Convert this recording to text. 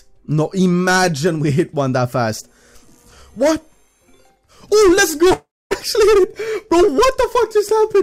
No, imagine we hit one that fast. What? Oh, let's go. actually hit it. Bro, what the fuck just happened?